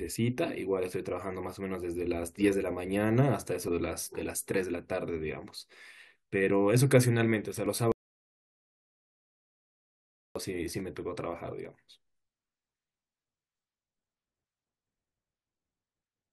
necesita, igual estoy trabajando más o menos desde las 10 de la mañana hasta eso de las, de las 3 de la tarde, digamos pero es ocasionalmente, o sea, los sábados sí, sí me tocó trabajar, digamos.